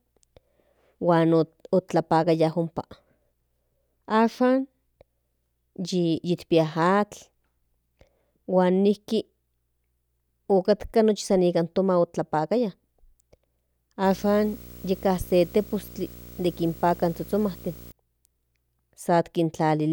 huan ompa tlapakaya ashan yikpi atl huan njiki san nipan toma otlapakaya ashan yikinpia se tepostli de tlapaka in zhozhomantin san kintlalilia